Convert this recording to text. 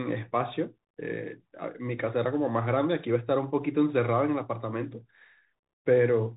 espacio. eh, a- mi casa era como más grande, aquí iba a estar un poquito encerrado en el apartamento pero